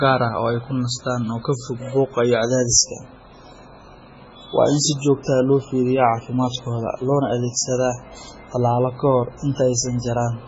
gaar ah oo ay ku nastaan oo ka fog buuqa iyo cadaadiska. Waa in si joogto ah loo fiiriyaa caafimaadkooda, loona adeegsadaa tallaalo kahor inta aysan jirran.